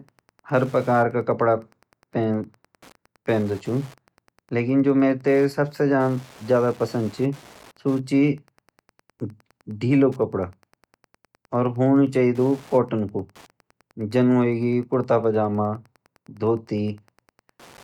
हर प्रकार का कपड़ा पहेंदू छू लेकिन जो मेते सबसे जदा पसंद छ सू छ ढीलू कपड़ा और होनू चहीदू कॉटन का जान हुएगी कुर्ता पजामा धोती